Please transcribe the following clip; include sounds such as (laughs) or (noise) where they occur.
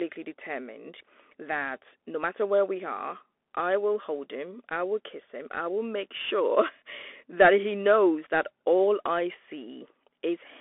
determined that no matter where we are, I will hold him, I will kiss him, I will make sure (laughs) that he knows that all I see is